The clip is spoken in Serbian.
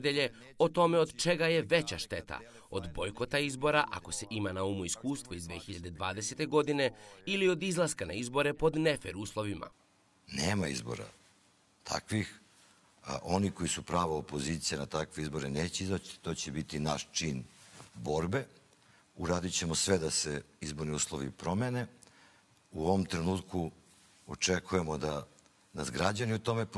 nedelje o tome od čega je veća šteta, od bojkota izbora ako se ima na umu iskustvo iz 2020. godine ili od izlaska na izbore pod nefer uslovima. Nema izbora takvih, oni koji su prava opozicija na takve izbore neće izaći, to će biti naš čin borbe, Uradit ćemo sve da se izborni uslovi promene. U ovom trenutku očekujemo da nas građani u tome